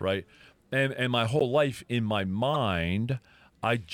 Right. And and my whole life in my mind I